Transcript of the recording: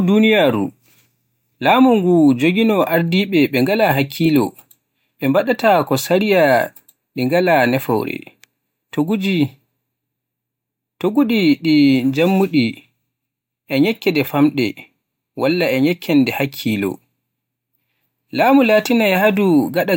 duniyaaru, laamu nguu joginoo ardiiɓe ɓe ngalaa hakkilo, ɓe mbaɗata ko sariyaaji ɗi ngalaa nafoore, tuugiiɗi e njiimaandi, e ŋakkeende faamde, walla e ŋakkeende hakkilo. Laamu latina yahdu